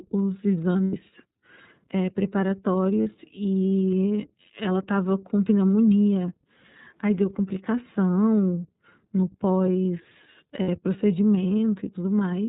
os exames, é, preparatórios e ela tava com pneumonia. Aí deu complicação no pós, é, procedimento e tudo mais.